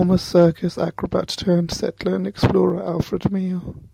circus acrobat turned settler and explorer Alfred Mayo.